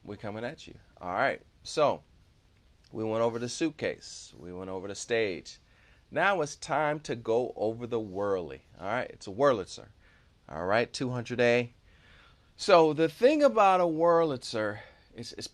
We're coming at you. All right, so we went over the suitcase, we went over the stage. Now it's time to go over the whirly. All right, it's a Wurlitzer. All right, 200A. So the thing about a Wurlitzer is it's